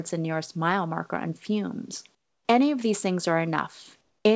the nearest mile marker on fumes. Any of these things are enough, in